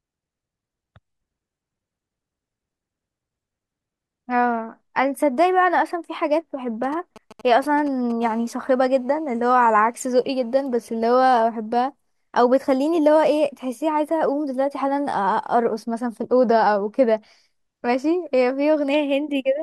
اه انا تصدقي بقى انا اصلا في حاجات بحبها هي اصلا يعني صاخبه جدا اللي هو على عكس ذوقي جدا بس اللي هو بحبها او بتخليني اللي هو ايه تحسيه عايزه اقوم دلوقتي حالا أ- ارقص مثلا في الاوضه او كده ماشي هي في اغنيه هندي كده